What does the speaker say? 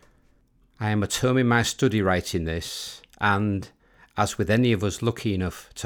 I am at home in my study writing this, and, as with any of us lucky enough to